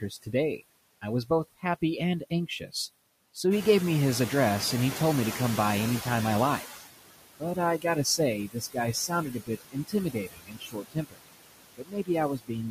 today. I was both happy and anxious. So he gave me his address and he told me to come by any time I liked. But I gotta say, this guy sounded a bit intimidating and short tempered. But maybe I was being